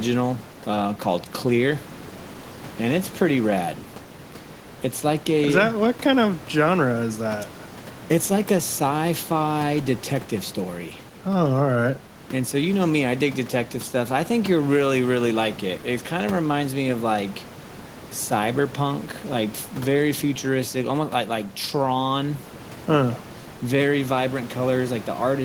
original uh, called Clear, and it's pretty rad. It's like a Is that what kind of genre is that? It's like a sci-fi detective story. Oh, all right. And so you know me, I dig detective stuff. I think you are really, really like it. It kind of reminds me of like cyberpunk, like very futuristic, almost like like Tron. Uh. Very vibrant colors. Like the art